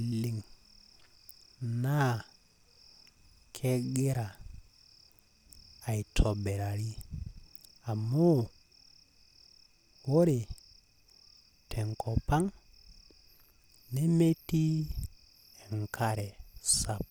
oleng naa kegira aitobirari. Amu ore tenkop ang, nemetii enkare sapuk.